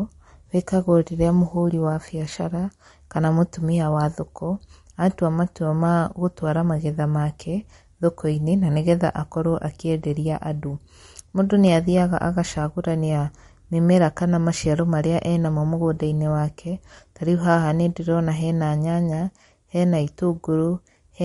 wĩkagwo rĩrĩa mũhũri wa biacara, kana mũtumia wa thoko, atwa matwa magũtwara magetha make thoko-inĩ, na nĩgetha akorwo akĩenderia andũ. Mũndũ nĩ athiaga agacagũrania mĩmera, kana maciaro, maria enamo mũgũnda-inĩ wake, tarĩu haha nĩ ndĩrona hena nyanya, hena itũngũrũ,